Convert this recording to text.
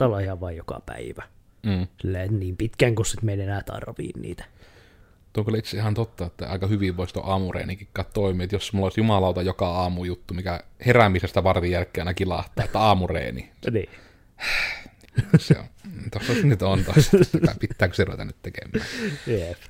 olla ihan vain joka päivä. Mm. Silleen niin pitkään, kun sitten meidän enää tarvii niitä. Tuo on kyllä itse ihan totta, että aika hyvin voisi tuo aamureenikin toimia, että jos mulla olisi jumalauta joka aamu juttu, mikä heräämisestä vartin jälkeen aina kilahtaa, että aamureeni. niin. se on. Mm, tuossa se nyt on toista, pitääkö se ruveta nyt tekemään. Yep.